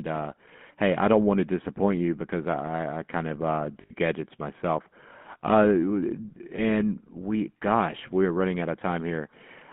uh, hey, I don't want to disappoint you because I, I kind of uh, did gadgets myself. Uh, and we, gosh, we're running out of time here.